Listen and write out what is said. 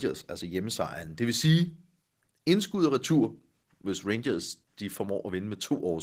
Rangers, altså hjemmesejren. Det vil sige, indskud og retur, hvis Rangers de formår at vinde med to